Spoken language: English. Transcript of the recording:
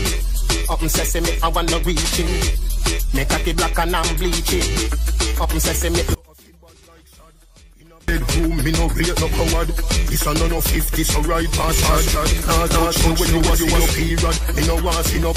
Up and sesame, I wanna reach him. Me cocky black and I'm bleaching. Up and say, me bedroom, me no rate no coward This a no no 50, so right past Chad Nah touch you when you a see your period Me no want see no